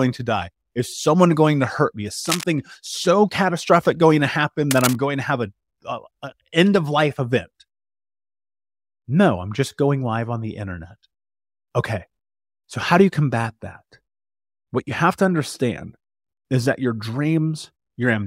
to die? Is someone going to hurt me? Is something so catastrophic going to happen that I'm going to have a an end of life event. No, I'm just going live on the internet. Okay. So, how do you combat that? What you have to understand is that your dreams, your